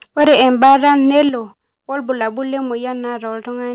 Ore embata nelo wobulabul lemoyian nata oltungani.